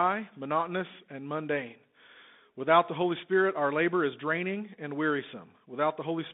dry, monotonous, and mundane. Without the Holy Spirit, our labor is draining and wearisome. Without the Holy